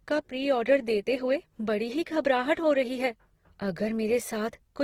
का pre order देते हुए बड़ी ही घबराहट हो रही है, अगर मेरे साथ